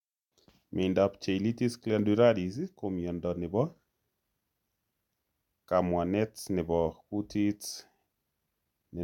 Miondap cheilitis glandularis ko miondo nebo kapwanetr nebo kutit